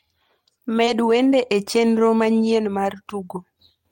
med wende e chenro manyien mar tugo